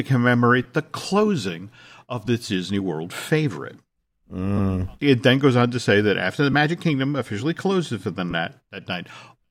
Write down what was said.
commemorate the closing of the Disney World favorite. Mm. It then goes on to say that after the Magic Kingdom officially closes for the night, that night,